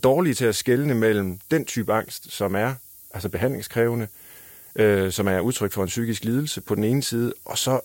dårlige til at skelne mellem den type angst, som er altså behandlingskrævende, øh, som er udtryk for en psykisk lidelse på den ene side, og så